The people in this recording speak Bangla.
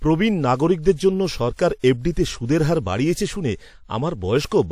প্রবীণ নাগরিকদের জন্য সরকার এফডিতে সুদের হার বাড়িয়েছে শুনে, আমার বয়স্ক